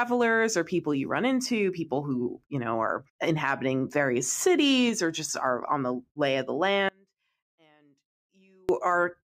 travelers or people you run into, people who, you know, are inhabiting various cities or just are on the lay of the land. are